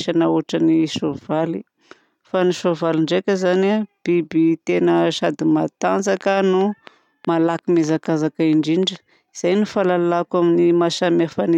ohatran'ny soavaly. Fa ny soavaly ndraika zany a sady biby tena sady matanjaka no malaky mihazakazaka indrindra. Izay no fahalalako amin'ny mahasamihafa